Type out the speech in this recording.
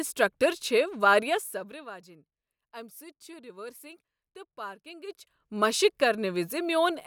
Instructor چھےٚ واریاہ صبرٕ واجیٚنۍ۔ امہ سۭتۍ چھُ ریورسنگ تہٕ پارکنگٕچ مشق کرنہٕ وز میون